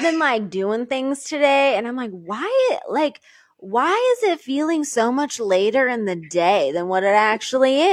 been like doing things today and I'm like, why like why is it feeling so much later in the day than what it actually